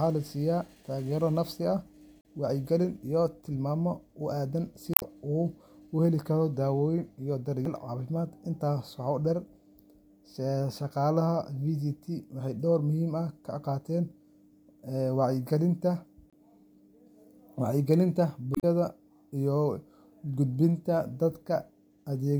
la siinayaa taageero nafsi ah, wacyigelin, iyo tilmaamo ku aaddan sida uu u heli karo daaweynta iyo daryeelka caafimaad. Intaas waxaa dheer, shaqaalaha VCTiga waxay door muhiim ah ka qaataan wacyigelinta bulshada iyo gudbinta dadka adeegyo